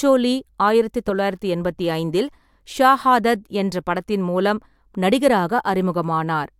பஞ்சோலி ஆயிரத்து தொள்ளாயிரத்து எண்பத்தி ஐந்தில் ஷாஹாதத் என்ற படத்தின் மூலம் நடிகராக அறிமுகமானார்.